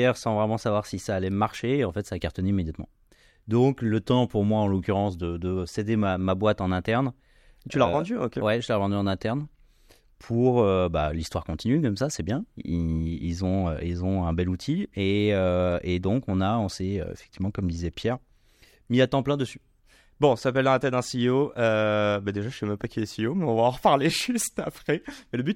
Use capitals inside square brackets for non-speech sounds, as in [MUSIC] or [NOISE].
Pierre sans vraiment savoir si ça allait marcher. Et en fait, ça a cartonné immédiatement. Donc, le temps pour moi, en l'occurrence, de, céder ma, boîte en interne. Tu l'as euh, Ok. Ouais, je l'ai rendu en interne. Pour euh, bah, l'histoire continue, comme ça, c'est bien. Ils, ont, euh, ils ont un bel outil. Et, et donc, on a, on s'est effectivement, comme disait Pierre, mis à temps plein dessus. Bon, ça s'appelle dans la tête d'un CEO. Euh, bah déjà, je sais même pas qui est CEO, mais on va en reparler [LAUGHS] juste après. Mais le but,